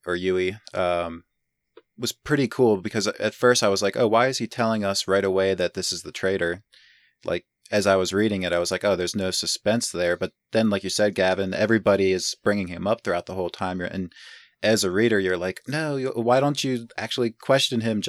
or Huey um, was pretty cool because at first I was like, oh, why is he telling us right away that this is the traitor? Like as I was reading it, I was like, oh, there's no suspense there. But then, like you said, Gavin, everybody is bringing him up throughout the whole time, and as a reader, you're like, no, why don't you actually question him,